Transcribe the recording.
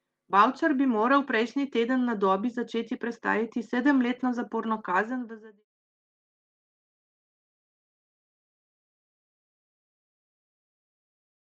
Bavčar bi moral prejšnji teden na Dobi začeti prestajati sedemletno zaporno kazen v zadevi Istrabenz, a je lansko jesen zaprosil za odlog prestajanja kazni iz zdravstvenih razlogov.